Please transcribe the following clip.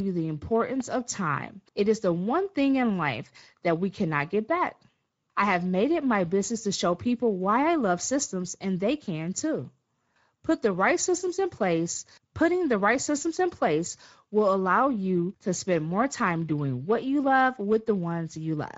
the importance of time. It is the one thing in life that we cannot get back. I have made it my business to show people why I love systems and they can too. Put the right systems in place. Putting the right systems in place will allow you to spend more time doing what you love with the ones you